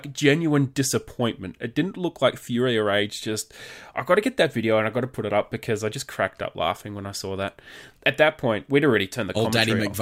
genuine disappointment. It didn't look like fury or rage. Just I've got to get that video and I've got to put it up because I just cracked up laughing when I saw that. At that point, we'd already turned the old Daddy McVeigh